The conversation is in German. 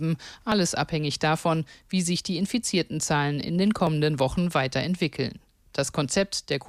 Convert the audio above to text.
alles abhängig davon, wie sich die infizierten Zahlen in den kommenden Wochen weiterentwickeln. Das Konzept der